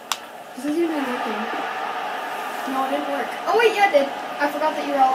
This isn't even working. No, it didn't work. Oh, wait, yeah, it did. I forgot that you were all